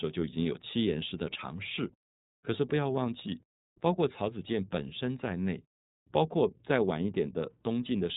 时候就已经有七言诗的尝试。可是不要忘记，包括曹子建本身在内，包括再晚一点的东晋的